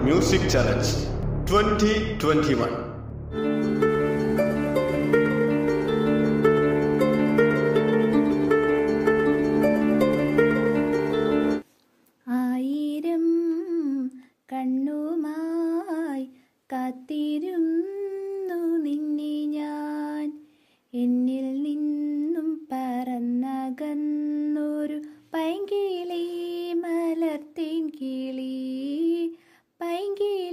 music challenge twenty twenty one ആയിരം കണ്ണുമായി കാത്തിരുന്നു നിന്നെ ഞാൻ എന്നിൽ നിന്നും പറന്നകന്നൊരു പൈങ്കിളി മലർത്തേൻ കിളി